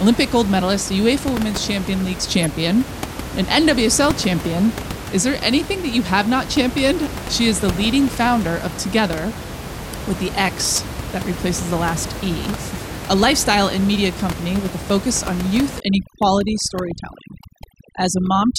Olympic gold medalist, a UEFA Women's Champion Leagues champion, an NWSL champion. Is there anything that you have not championed? She is the leading founder of Together with the X that replaces the last E, a lifestyle and media company with a focus on youth and equality storytelling. As a mom to